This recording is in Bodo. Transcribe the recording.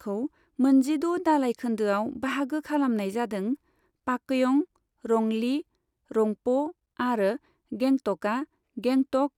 मोनजिद' दालाय खोन्दोआव बाहागो खालामनाय जादों, पाकयं, रंली, रंप' आरो गेंटका गेंटक